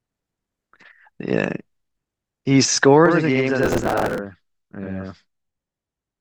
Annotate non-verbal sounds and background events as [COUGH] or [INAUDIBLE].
[LAUGHS] He scores in games that doesn't matter. Yeah.